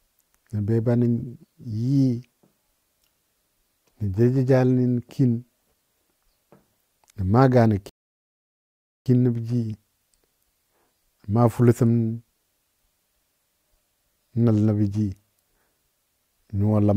nə be ba nə yɨ nə ja jəjalenni kin nə maa gano kin nəbo ji nə maa fulotəm nəl nəbo ji. Nyuwa ləma